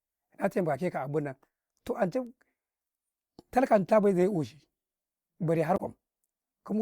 na taimakake a abu nan, toh ancai kalakanta bay kayi koshin, bare har kwam, kamu